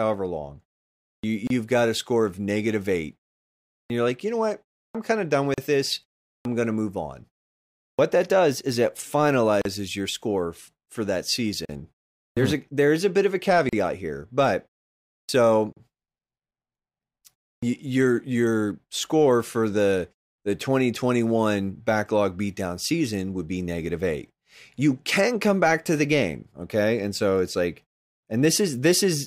however long, you you've got a score of negative eight, and you're like, you know what, I'm kind of done with this. I'm going to move on. What that does is it finalizes your score f- for that season. There's a there is a bit of a caveat here, but so y- your your score for the the 2021 backlog beatdown season would be negative eight. You can come back to the game, okay? And so it's like, and this is this is